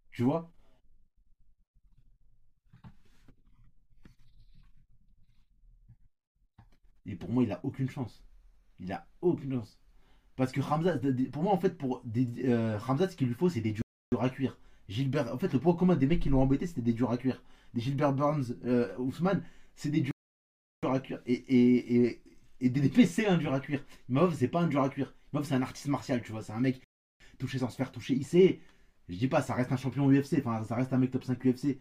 tu vois. Et pour moi, il a aucune chance. Il a aucune chance. Parce que Ramzat, pour moi, en fait, pour des, euh, Ramzat, ce qu'il lui faut, c'est des durs à cuire. Gilbert, en fait, le point commun des mecs qui l'ont embêté, c'était des durs à cuire. Des Gilbert Burns, euh, Ousmane, c'est des durs à cuire. Et, et, et, et DDP, c'est un dur à cuire. Imov, c'est pas un dur à cuire. Imov, c'est un artiste martial, tu vois. C'est un mec touché sans se faire toucher. Il sait, je dis pas, ça reste un champion UFC. Enfin, ça reste un mec top 5 UFC.